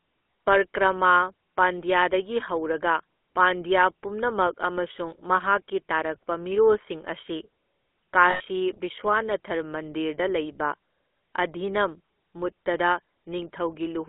ꯄꯔꯀ꯭ꯔꯥꯃ ꯄꯥꯟꯗ꯭ꯌꯗꯒꯤ ꯍꯧꯔꯒ ꯄꯥꯟꯗ꯭ꯌ ꯄꯨꯝꯅꯃꯛ ꯑꯃꯁꯨꯡ ꯃꯍꯥꯛꯀꯤ ꯇꯥꯔꯛꯄ ꯃꯤꯔꯣꯜꯁꯤꯡ ꯑꯁꯤ ꯀꯥꯁꯤ ꯕꯤꯁ꯭ꯋꯅꯊꯔ ꯃꯟꯗꯤꯔꯗ ꯂꯩꯕ ꯑꯙꯤꯅꯝ ꯃꯨꯠꯇꯗ ꯅꯤꯡꯊꯧꯒꯤ ꯂꯨꯍꯨꯞ